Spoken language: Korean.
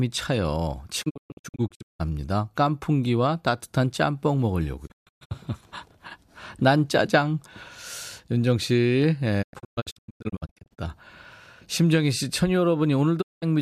차요. 친구랑 중국집 갑니다. 깐풍기와 따뜻한 짬뽕 먹으려고요. 난 짜장. 윤정 씨, 예, 부러워하시는 분들 많겠다. 심정희 씨, 천이 여러분이 오늘도 백뮤직을